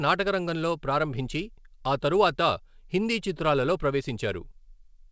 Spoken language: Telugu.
నాటకరంగంలో ప్రారంభించి, ఆ తరువాత హిందీ చిత్రాలలో ప్రవేశించారు.